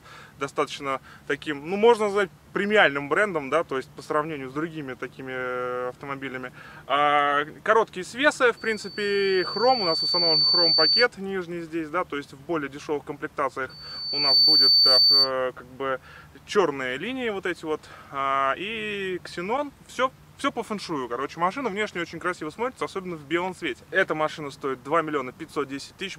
достаточно таким, ну, можно назвать премиальным брендом, да, то есть по сравнению с другими такими э, автомобилями. А, короткие свесы, в принципе, хром, у нас установлен хром-пакет нижний здесь, да, то есть в более дешевых комплектациях у нас будет э, э, как бы черные линии вот эти вот, а, и ксенон, все, все по фэншую, короче, машина внешне очень красиво смотрится, особенно в белом цвете. Эта машина стоит 2 миллиона 510 тысяч,